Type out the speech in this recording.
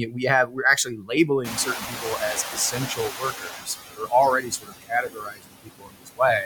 know, we have we're actually labeling certain people as essential workers. We're already sort of categorizing people in this way.